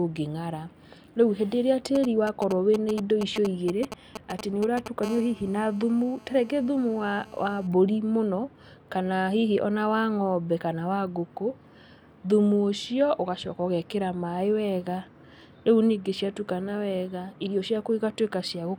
ndũngĩng'ara. Rĩu, hĩndĩ ĩrĩa tĩri wakorwo wĩna indo icio igĩrĩ, atĩ nĩũratukanio hihi na thumu, ta rĩngĩ thumu wa wa mbũri mũno, kana ona hihi wa ng'ombe kana wa ngũkũ, thumu ũcio ũgacoka ũgekĩra maĩ wega, rĩu ningĩ ciatukana wega irio ciaku igatwĩka cia